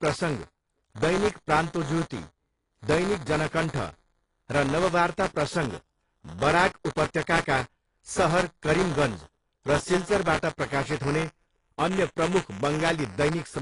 प्रसङ्ग, दैनिक प्रान्तोज्योति, दैनिक जनकन्ठ र नववार्ता प्रसङ्ग बराक उपत्यकाका सहर करिमगञ्ज र सिल्चरबाट प्रकाशित हुने अन्य प्रमुख बङ्गाली दैनिक